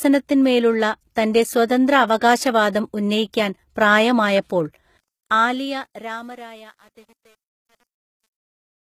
മേലുള്ള തൻ്റെ സ്വതന്ത്ര അവകാശവാദം ഉന്നയിക്കാൻ പ്രായമായപ്പോൾ, ആലിയ രാമരായ അദ്ദേഹത്തെ ഫലത്തില്‍ തടവുകാരനാക്കുകയും